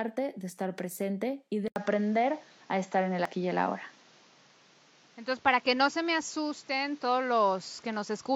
de estar presente y de aprender a estar en el aquí y el ahora. Entonces, para que no se me asusten todos los que nos